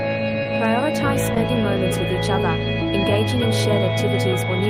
Prioritize spending moments with each other, engaging in shared activities or new